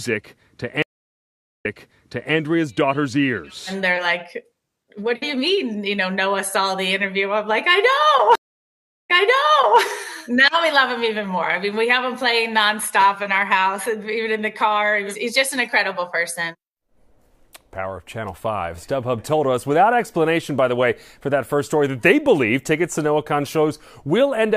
Music to Andrea's daughter's ears. And they're like, what do you mean? You know, Noah saw the interview. I'm like, I know. now we love him even more. I mean, we have him playing nonstop in our house even in the car. He's just an incredible person power of Channel 5. StubHub told us, without explanation, by the way, for that first story, that they believe tickets to Noah Kahan shows will end